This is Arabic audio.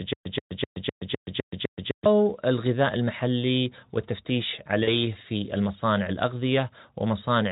تتجاوز او الغذاء المحلي والتفتيش عليه في المصانع مصانع الأغذية ومصانع